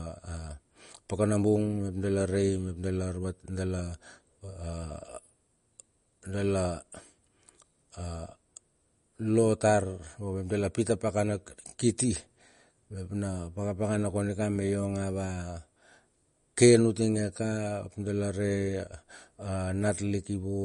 pakanabung mep dala re mep dala a lo tar mep dala lo tar mep dala pit apakana kiti mep na pakapakana ko dika me iong a va ken utinge ka dala re a nat lik i vot